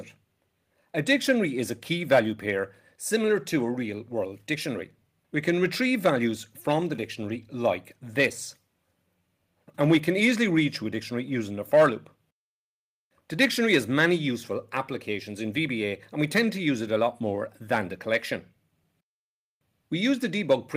it. A dictionary is a key value pair similar to a real world dictionary. We can retrieve values from the dictionary like this. And we can easily read through a dictionary using a for loop. The dictionary has many useful applications in VBA and we tend to use it a lot more than the collection. We use the debug